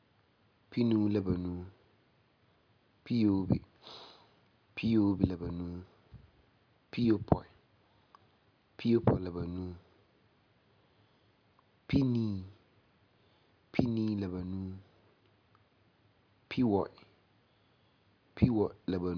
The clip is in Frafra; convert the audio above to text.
pinuu la banuu, biyoobe, piyoobe la banuu, piyopɔi, piyopɔi la banuu, pinii, piniii la banuu, piwɔ'i, piwɔ'i la